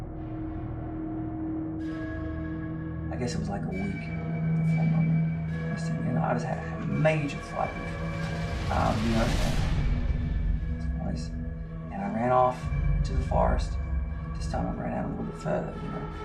I guess it was like a week before my missing, and I just had a major fight with um, you know And I ran off to the forest. This time I ran out a little bit further, you know.